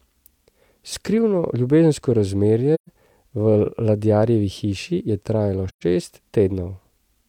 Skrivno ljubezensko razmerje v ladjarjevi hiši je trajalo šest tednov.